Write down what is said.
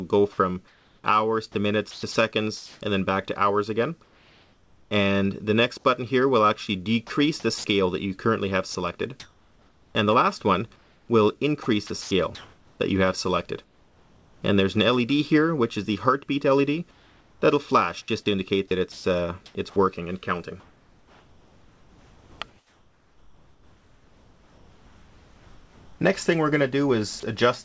go from hours to minutes to seconds and then back to hours again. And the next button here will actually decrease the scale that you currently have selected. And the last one will increase the scale that you have selected. And there's an LED here, which is the heartbeat LED. That'll flash just to indicate that it's, uh, it's working and counting. Next thing we're going to do is adjust